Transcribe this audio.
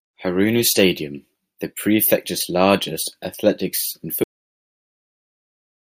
Haruno Stadium, the prefecture's largest athletics and football